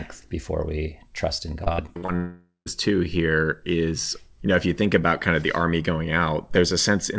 before we trust in God. One too here is you know, if you think about kind of the army going out, there's a sense in